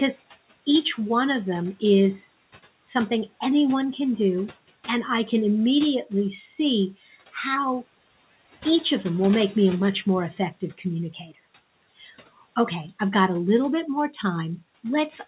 because each one of them is something anyone can do. And I can immediately see how each of them will make me a much more effective communicator. Okay, I've got a little bit more time. Let's